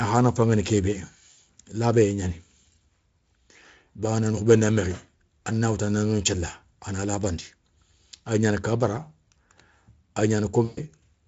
akha nafan guéni kébé, labéyé gnani, bawoni an khoubé nda mékhé a na woutou ana no nthiéla, a na labandi awa gnana ka bara, awa gnana konpé.